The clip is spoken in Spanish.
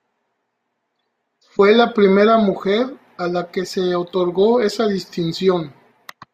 Fue la primera mujer a la que se otorgó esa distinción.